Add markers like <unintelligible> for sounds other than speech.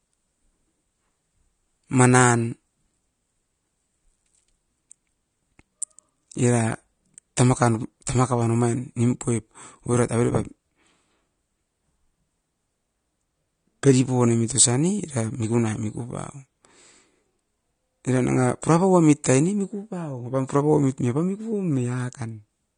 manan era tamakan tamaka uan omain nimpoip oirat avere pait. Karipua nomit osa ni? Eraim mikunaim, miku pa. Era nanga pura pauamit aini miku pauo <unintelligible> pura pauamit apaniku me'iakan,